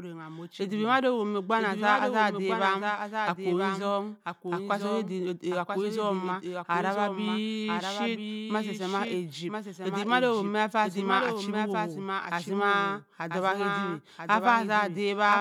ramag ochi eduwi eduwi ma-dẹ owura mẹ ogbu wani atzah dawi akwohngi song ake zubua akwohngibong ma arawa biphyitt ma-zeh-zeh ma ejibh eduwi mado owobh me ava zima achi wo-wo atzima adowa ke eduwi